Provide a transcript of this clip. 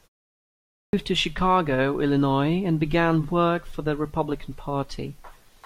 moved to Chicago, Illinois and began to work for the Republican Party.